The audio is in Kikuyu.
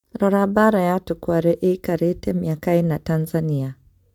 Rora mbara ya tukware ĩikarĩte miaka ĩna Tanzania